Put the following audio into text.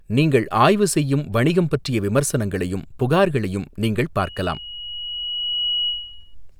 நீங்கள் ஆய்வு செய்யும் வணிகம் பற்றிய விமர்சனங்களையும் புகார்களையும் நீங்கள் பார்க்கலாம்.